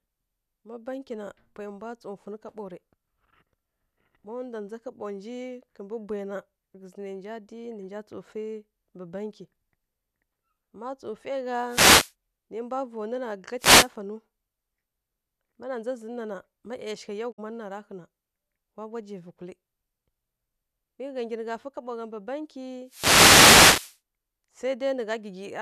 Má bankyi na, pwai mbwa tsǝw funǝ kaɓo rǝ, ma ndwa ndza kaɓo nji kǝmbǝ bwai na, ghǝzǝ nai nja dyi nǝ nja fǝ mbǝ bankyi, má tsǝw fai gha, nǝ mbǝ bwai nana ghǝlatitya fanǝw. Má na ndza zǝn na na, má ˈyashigha yá ghum na raghǝ na, wa wajivǝ kulǝ. Mi gha nggyi nǝ gha fǝ kaɓo gha mbǝ bankyi. Sai dai nǝ gha gǝggyirǝ